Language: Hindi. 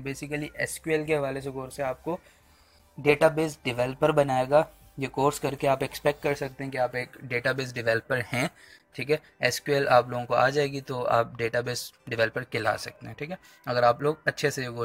बेसिकली एसक्यूएल के हवाले से कोर्स है आपको डेटाबेस डेवलपर बनाएगा ये कोर्स करके आप एक्सपेक्ट कर सकते हैं कि आप एक डेटाबेस डेवलपर हैं ठीक है एस आप लोगों को आ जाएगी तो आप डेटाबेस डेवलपर ला सकते हैं ठीक है अगर आप लोग अच्छे से ये